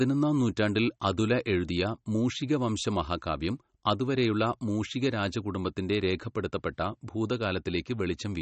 പതിനൊന്നാം നൂറ്റാണ്ടിൽ അതുല എഴുതിയ മൂഷികവംശമഹാകാവ്യം അതുവരെയുള്ള മൂഷികരാജകുടുംബത്തിൻ്റെ രേഖപ്പെടുത്തപ്പെട്ട ഭൂതകാലത്തിലേക്ക് വെളിച്ചം